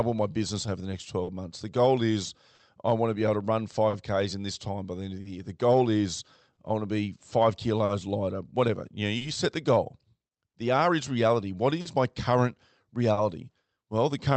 double my business over the next 12 months. The goal is, I want to be able to run 5Ks in this time by the end of the year. The goal is, I want to be five kilos lighter, whatever. You know, you set the goal. The R is reality. What is my current reality? Well, the current